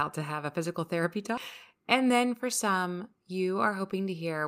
to have a physical therapy talk. And then for some, you are hoping to hear